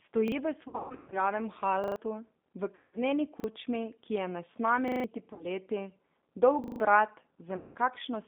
Stoji v svojem rjavem halatu, v krzneni kučmi, ki je ne sname niti poleti, dolgobrad, z nekakšno